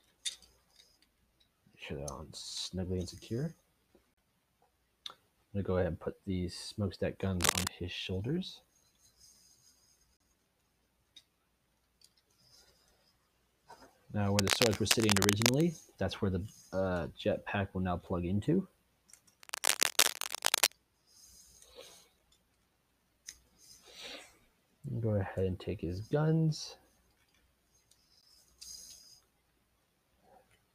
Make sure they're on snugly and secure. I'm gonna go ahead and put these smokestack guns on his shoulders. Now where the swords were sitting originally, that's where the uh, jetpack will now plug into. Go ahead and take his guns.